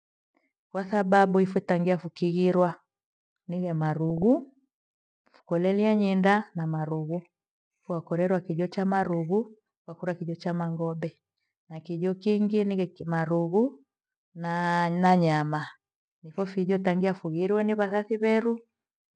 kwa sababu ife tangia fukighirwa nighe marughu kolelie nyenda na marughu. Fwakorerwa kijo cha marughu, wakora kindo na mangobe. Na kingi nighe kimarughu na- na nyama. Ipho fijo tangia fugirwe ni wathathi veru